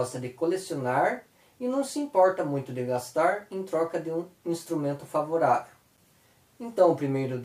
gosta de colecionar e não se importa muito de gastar em troca de um instrumento favorável. Então o primeiro